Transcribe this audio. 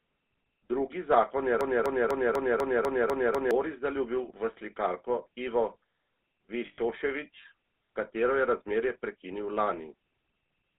Drugi zakon je Boris zaljubil v slikarko Ivo Višošević, s katero je razmerje prekinil lani.